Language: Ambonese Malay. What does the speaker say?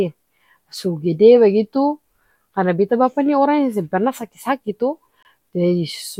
su di ugd bagitu karna beta bapa nih orang yang seng parna saki-saki to jadi su